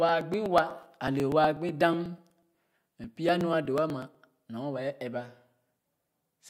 waa gbi wa ale waa gbi dam mɛ pya nu a doo ama nɔr wɛɛ ɛp ba